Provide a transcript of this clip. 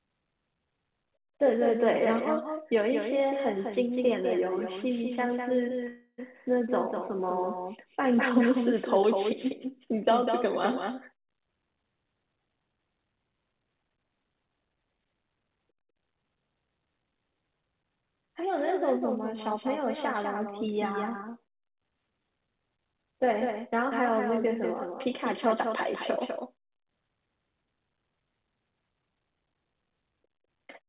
对对对，然后有一些很经典的游戏，像是那种什么办公室偷情，你知道这个吗？还有那种什么小朋友下楼梯呀、对，然后还有那个什么皮卡丘打排球，